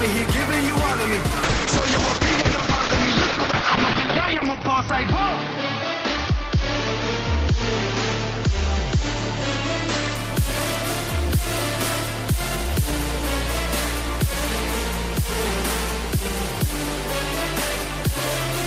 been here giving you all of me. So your opinion don't bother me. Look at where I'ma be. I am a boss. Like whoa.